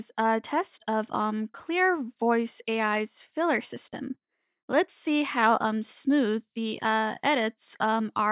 a test of um, Clear Voice AI's filler system. Let's see how um, smooth the uh, edits um, are